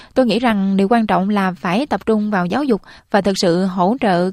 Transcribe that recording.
Tôi nghĩ rằng điều quan trọng là phải tập trung vào giáo dục và thực sự hỗ trợ